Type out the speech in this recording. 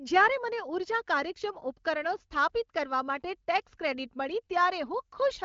જ્યારે મને ઊર્જા કાર્યક્ષમ ઉપકરણો સ્થાપિત કરવા માટે ટેક્સ ક્રેડિટ મળી ત્યારે હું ખુશ